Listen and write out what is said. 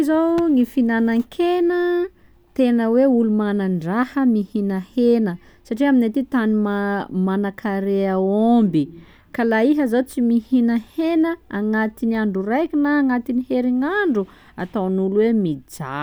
zô, gny finanan-kena, tena hoe olo manan-draha mihina hena satria aminay aty tany ma- manan-karea ômby, ka laha iha zô tsy mihena hena agnatiny andro raika na agnatiny herignandro ataon'olo hoe mijaly.